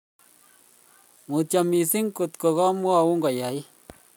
Mutyo mising' kotko kamuaun koyait